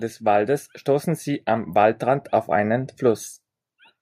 des Waldes stoßen sie am Waldrand auf einen Fluss.